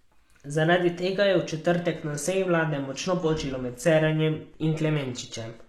Zaradi tega je v četrtek na seji vlade močno počilo med Cerarjem in Klemenčičem.